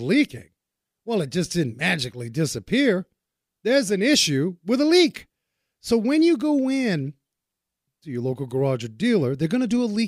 leaking, well, it just didn't magically disappear. There's an issue with a leak. So when you go in to your local garage or dealer, they're going to do a leak